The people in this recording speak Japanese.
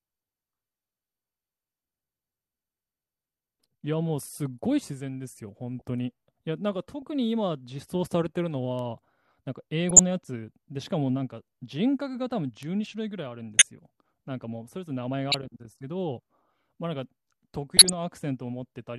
いや、もうすっごい自然ですよ、本当に。いや、なんか特に今実装されてるのは、なんか英語のやつで、しかもなんか人格が多分12種類ぐらいあるんですよ。なんかもうそれぞれ名前があるんですけど、まあなんか特有のアクセントを持ってた